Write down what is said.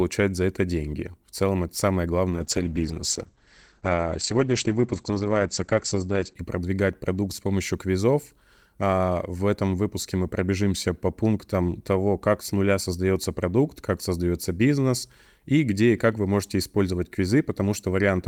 получать за это деньги. В целом, это самая главная цель бизнеса. А сегодняшний выпуск называется «Как создать и продвигать продукт с помощью квизов», а, в этом выпуске мы пробежимся по пунктам того, как с нуля создается продукт, как создается бизнес и где и как вы можете использовать квизы, потому что вариантов